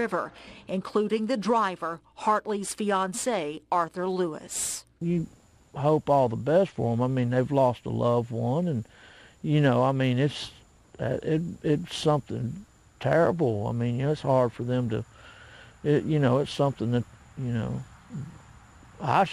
river, including the driver, Hartley's fiancé, Arthur Lewis. You hope all the best for them. I mean, they've lost a loved one, and you know, I mean, it's uh, it it's something terrible. I mean, you know, it's hard for them to, it, you know, it's something that you know, I